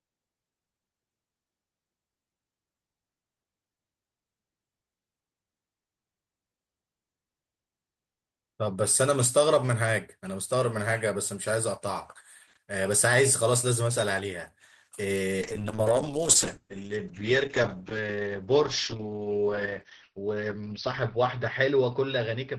طب بس انا مستغرب من حاجه انا مستغرب من حاجه بس مش عايز اقطعك آه بس عايز خلاص لازم اسال عليها إيه ان مروان موسى اللي بيركب آه، بورش و... ومصاحب واحده حلوه كل اغانيه كانت